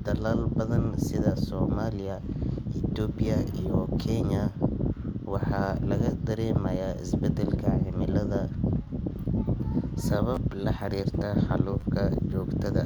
dalal badan sida Soomaaliya, Itoobiya, iyo Kenya, waxaa laga dareemayaa isbedelka cimilada sabab la xiriirta xallufka joogtada